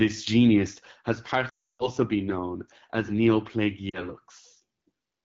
This genus has partly also been known as Neoplagiaulax.